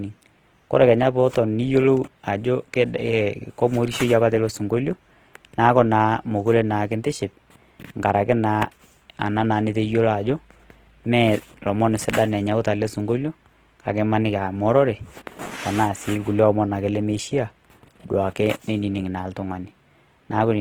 kore peeton niyelou ajoo kong'orishoi apaa teloo sinkolio naaku naa mokuree naa kintiship ngarakee naa anaa niteyoloo ajoo mee lomon sidan enyautaa alee sinkolio kakee imanikii aa mororee tanaa sii lkulie omon akee lemeishia duake neinining' naa ltung'ani naaku